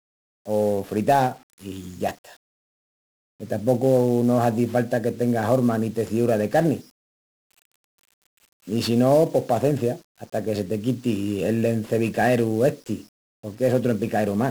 o fritá i yasta. Que tapocu no hazi falta que tenga horma ni teciúra de carni. I si no poss pacencia hata que se te quiti l'encevicaeru esti porque es otru empicaeru más.